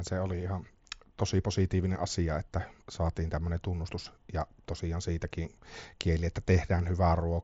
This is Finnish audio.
se oli ihan tosi positiivinen asia, että saatiin tämmöinen tunnustus ja tosiaan siitäkin kieli, että tehdään hyvää ruokaa,